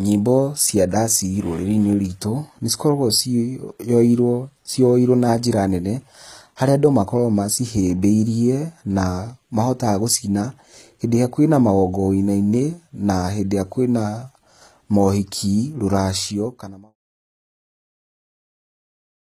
Nyĩmbo cia ndaci rũrĩrĩ-inĩ rwitũ , nĩ cikoragwo cieirwo na njĩra nene, harĩa andũ makoragwo macihĩmbĩirie na mahotaga gũcina hĩndĩ ĩrĩa kwĩna magongona-inĩ na hĩndĩ ĩrĩa kwĩna mohiki, rũracio kana magongona-inĩ maingĩ ma ũgĩkũyũ , nyĩmbo